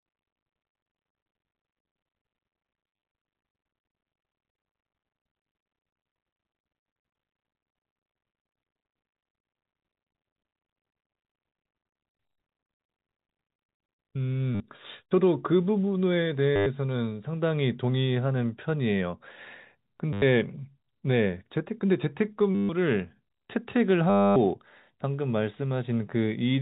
음, 저도 그 부분에 대해서는 상당히 동의하는 편이에요. 근데, 네, 재택, 근데 재택근무를 채택을 하고 방금 말씀하신 그 일이